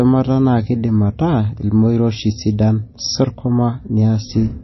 entemata na kidim ata ilmorioshi sidan sarcoma, niasi